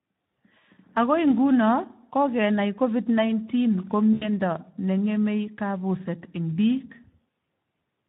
Agoi nguno kogenai Covid-19 ko miendo ne ng'emei kabuset eng biik